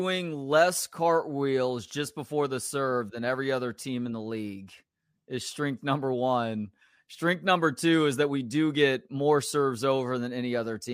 doing less cartwheels just before the serve than every other team in the league. Is strength number one. Strength number two is that we do get more serves over than any other